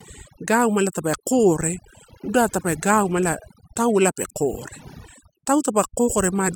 gauma ela tape kore, uda tape gauma ela tau la pe kore, tau tapa kokore ma